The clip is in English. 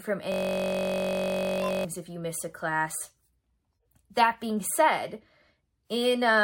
from if you miss a class. That being said, in